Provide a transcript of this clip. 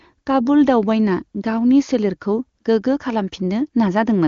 काबुल दावबायना गावनि सोलेरखौ गोग्गो खालामफिन्नो नाजादोंमोन।